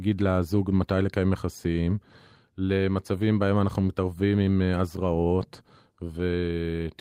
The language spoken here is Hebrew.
להגיד לזוג מתי לקיים יחסים, למצבים בהם אנחנו מתערבים עם אה, הזרעות וטיפול